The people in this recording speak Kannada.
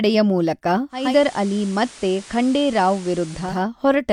ಪಡೆಯ ಮೂಲಕ ಹೈದರ್ ಅಲಿ ಮತ್ತೆ ಖಂಡೇ ರಾವ್ ವಿರುದ್ಧ ಹೊರಟರು.